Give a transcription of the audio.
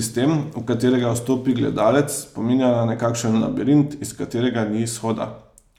sistem, v katerega vstopi gledalec, spominja na nekakšen labirint, iz katerega ni izhoda.